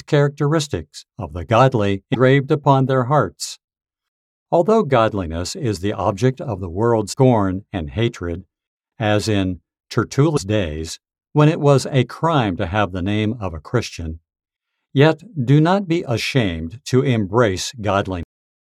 characteristics of the godly engraved upon their hearts. Although godliness is the object of the world's scorn and hatred, as in Tertullian's days, when it was a crime to have the name of a Christian. Yet do not be ashamed to embrace godliness.